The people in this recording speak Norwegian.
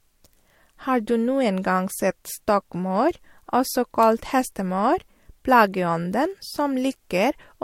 Har du noen gang sett stokkmaur, også kalt hestemaur, plageånden som liker